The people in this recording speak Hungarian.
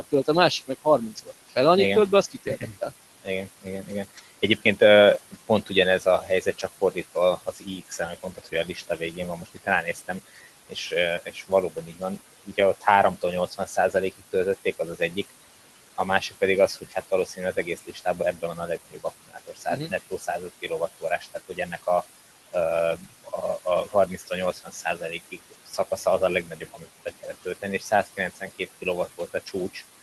tölt, a másik meg 30 alatt. Fel annyit tölt be, az kit érdekel. Igen, igen, igen. Egyébként pont ugyanez a helyzet, csak fordítva az IX-en, amit mondtad, hogy a lista végén van, most itt ránéztem, és, és valóban így van. Ugye ott 3-tól 80 ig töltötték, az az egyik, a másik pedig az, hogy hát valószínűleg az egész listában ebben van a legnagyobb akkumulátor, száz, uh-huh. Mhm. nettó 105 kWh, tehát hogy ennek a, a 30-80 százalékig szakasza az a legnagyobb, amit be kellett tölteni, és 192 kW volt a csúcs,